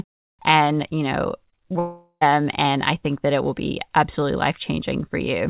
and you know work them and i think that it will be absolutely life changing for you